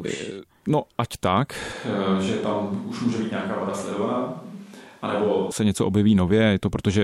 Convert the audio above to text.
už? Eh, no, ať tak, eh, že tam už může být nějaká vada sledovaná, mm-hmm. anebo se něco objeví nově, je to proto, že